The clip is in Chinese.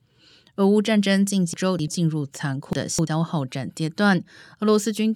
俄乌战争近几周进入残酷的消耗战阶段。俄罗斯军